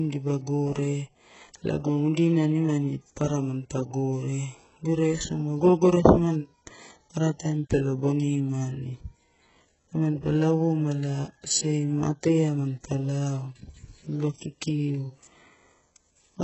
elipa gore lago mudina nimani papara manpa gore, gore asoma. Gogoresamani papara taim pelo boni mani, tamani pa lawouma ela same atea manpa lao, palo kikiu,